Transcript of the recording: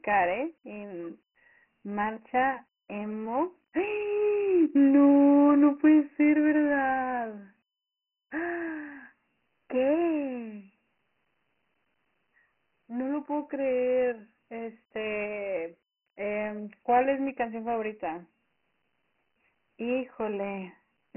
buscar, ¿eh? En marcha emo. ¡Ay! No, no puede ser verdad. ¡Ah! ¿Qué? No lo puedo creer. Este, em, ¿cuál es mi canción favorita? Híjole.